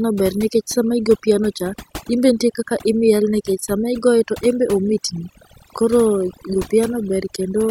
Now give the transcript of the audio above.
ber nikech sama igo piano cha, in be nitie kaka imiel nikech sama igoye to en be omit ni, koro goyo piano ber kendo